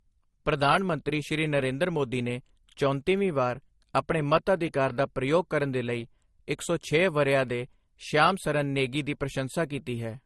ਪ੍ਰਧਾਨ ਮੰਤਰੀ, ਸ਼੍ਰੀ ਨਰਿੰਦਰ ਮੋਦੀ ਨੇ ਚੌਂਤੀਵੀਂ ਵਾਰ ਆਪਣੇ ਮਤਅਧਿਕਾਰ ਦਾ ਪ੍ਰਯੋਗ ਕਰਨ ਦੇ ਲਈ ਇੱਕ ਸੌ ਛੇ ਵਰ੍ਹਿਆਂ ਦੇ ਸ਼ਿਆਮ ਸਰਨ ਨੇਗੀ ਦੀ ਪ੍ਰਸ਼ੰਸਾ ਕੀਤੀ ਹੈ।